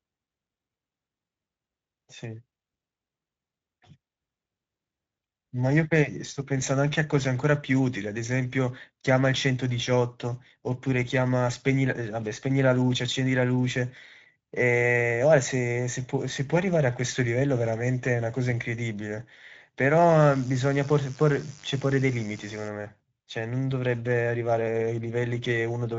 sì. Ma io pe- sto pensando anche a cose ancora più utili, ad esempio chiama il 118 oppure chiama spegni la, eh, vabbè, spegni la luce, accendi la luce. E, guarda, se, se pu- se può arrivare a questo livello veramente è una cosa incredibile, però eh, bisogna por- por- cioè, porre dei limiti secondo me, cioè non dovrebbe arrivare ai livelli che uno